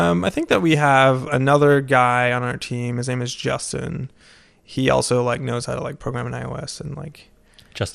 Um, I think that we have another guy on our team. His name is Justin. He also like knows how to like program in iOS and like just